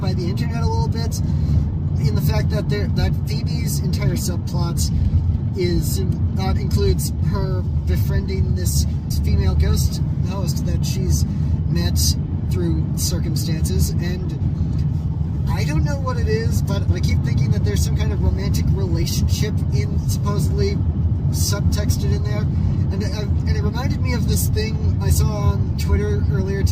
by the internet a little bit in the fact that there, that Phoebe's entire subplot is um, that includes her befriending this female ghost host that she's met through circumstances, and I don't know what it is, but I keep thinking that there's some kind of romantic relationship in supposedly subtexted in there, and it, uh, and it reminded me of this thing I saw on Twitter earlier